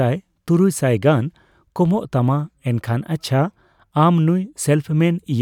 ᱛᱩᱨᱩᱭ ᱥᱟᱭ ᱜᱟᱱ ᱠᱚᱢᱚᱜ ᱛᱟᱢᱟ ᱮᱱᱠᱷᱟᱱ ᱟᱪᱪᱷᱟ ᱟᱢ ᱱᱩᱭ ᱥᱮᱞᱯᱷ ᱢᱮᱱ ᱤᱭᱟᱹ